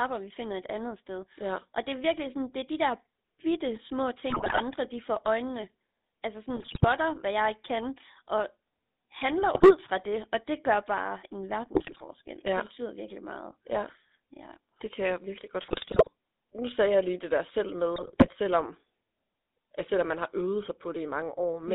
vi finder et andet sted. Yeah. Og det er virkelig sådan, det er de der bitte små ting, hvor andre de får øjnene, altså sådan spotter, hvad jeg ikke kan, og handler ud fra det, og det gør bare en verden til forskel. Ja. Det betyder virkelig meget. Ja. ja, det kan jeg virkelig godt forstå. Nu sagde jeg lige det der selv med, at selvom Altså, selvom man har øvet sig på det i mange år. Men,